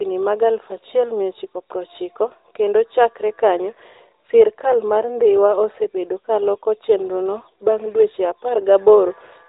mag 1990, kendo chakre kanyo, sirkal mar Dhiwa osebedo ka loko chenrono bang' dweche 18